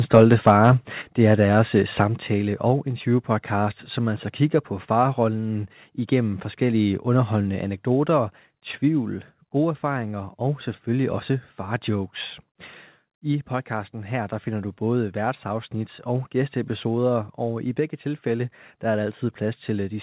Stolte Far. Det er deres samtale- og interviewpodcast, som altså kigger på farrollen igennem forskellige underholdende anekdoter, tvivl, gode erfaringer og selvfølgelig også farjokes. I podcasten her, der finder du både værtsafsnit og gæsteepisoder, og i begge tilfælde, der er der altid plads til øh, de